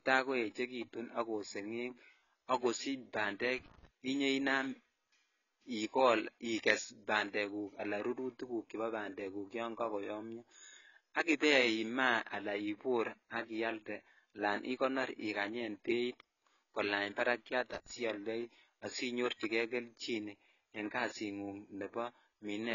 kotaa koechegitun ak kosengeng ak kosich bandeek inyeinaam igess bandeek guuk anan rurutik guuk chebo bandeek guuk yoon kagoyomyoo ak ibee maah anan iboor iaalde anan igonoor iganyeen beeit kolaany barakwyaat asioldoii asinyorchigee kelchin en kasiit nguung nebo mineet